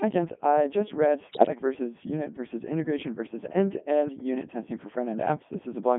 hi Kent, I just read static versus unit versus integration versus end to end unit testing for front end apps. This is a blog